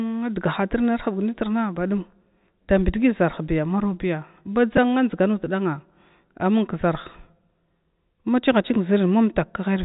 kyaha dambi dgi ʒahya marobi, badʒan dʒganud dan amung kʒrah machinhaching ʒrn mantak